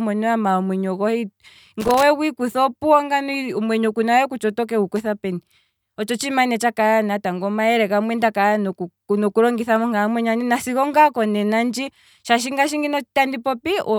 okumonika, maala omwenyo gohe nge owe gwiikutha opuwo nangano, omwenyo kuna we kutya oto kegu kutha peni, otsho tshiima ndakala ogo omayele gamwe ndakala noku longitha monkalamwenyo handje nasi ngaa konena ndji, shaashi ngashi ngino tandi popi,